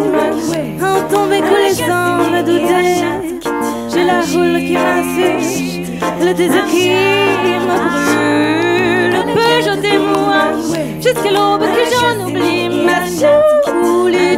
en tombée coulée sans me douter. J'ai la roule qui m'insulte, le désir qui me brûle. Peugeot et moi, jusqu'à l'aube que j'en oublie ma chance.